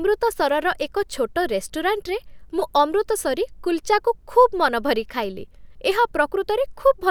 ଅମୃତସରର ଏକ ଛୋଟ ରେଷ୍ଟୁରାଣ୍ଟରେ ମୁଁ ଅମୃତସରୀ କୁଲ୍‌ଚାକୁ ଖୁବ୍ ମନଭରି ଖାଇଲି। ଏହା ପ୍ରକୃତରେ ଖୁବ୍